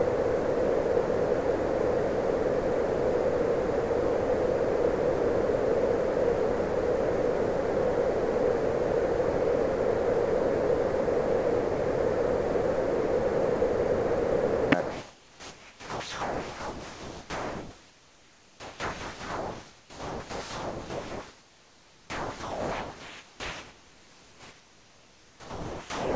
kare,